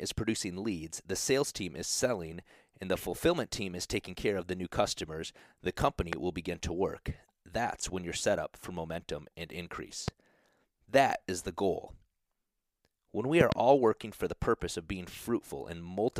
is producing leads, the sales team is selling, and the fulfillment team is taking care of the new customers, the company will begin to work. That's when you're set up for momentum and increase. That is the goal. When we are all working for the purpose of being fruitful and